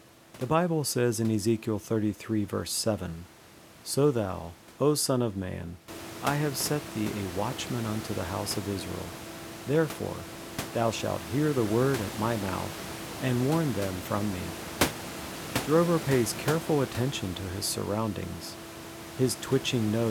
The Bible says in Ezekiel 33, verse 7 So thou, O Son of Man, I have set thee a watchman unto the house of Israel. Therefore, thou shalt hear the word at my mouth, and warn them from me. Drover pays careful attention to his surroundings. His twitching nose